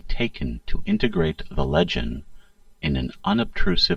taken to integrate the legend in an unobtrusive